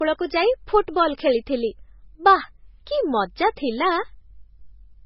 ଯାଇ ଫୁଟବଲ ଖେଳିଥିଲି । ବାଃ କି ମଜା ଥିଲା!